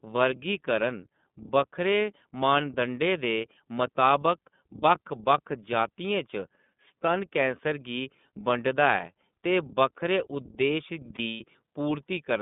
वर्गीकरण बक्खरे मानदंडें दे मताबक बक्ख-बक्ख जातियें च स्तन कैंसर गी बंडदा ऐ ते बक्खरे उद्देश दी पूर्ती